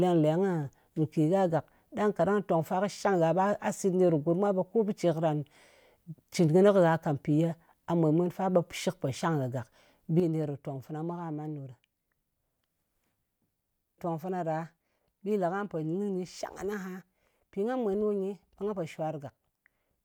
leng-lengnɨ nkè gha gàk. Ɗang kaɗang tong fa kɨ shang gha, ɓa sit ner kɨ gurm mwa, ɓe ko bɨ ke karan cɨn kɨnɨ kɨ gha ka, mpì ye gha mwèn-mwen fa, ɓe shɨk pò shang gha gàk. Bi nèr kɨ tong fana mwa, ka man ɗo ɗa. Tong fana ɗa, bi le ka po nyin kɨnɨ, shang ngan aha. Mpi nga mwen ɗo nyi, ɓe nga pò shwar gàk.